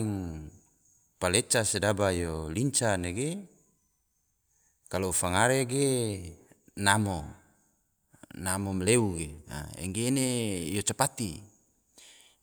paleca sedaba yo linca nege, kalo fangare ge namo, namo maleu ge, engge ene yo capati,